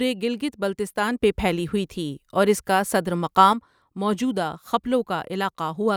گلگت بلتستان پے پھیلی ہوئی تھی اور اس کا صدر مقام موجودہ خپلو کا علاقہ ہوا